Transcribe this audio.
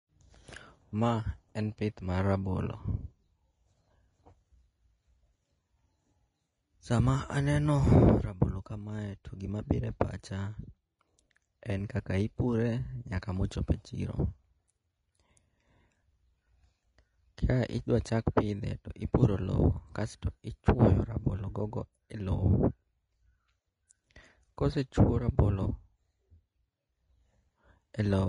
Ma en pith mar rabolo, sama aneno rabolo kamae to gima biro e pacha en kaka ipure nyaka ma ochope chiro, kaka idwachak pithe to ipuro lowo kasto ichuoyo rabologogo e lowo, kose chuo rabolo e lowo